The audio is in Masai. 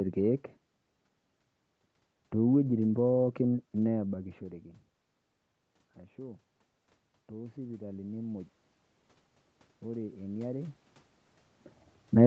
irkeek, too weujitin pookin neebakishoreki. ashu too sipitalini muj. ore eniare